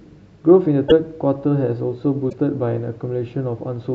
growth in the third quarter has also boosted by an accumulation of unsold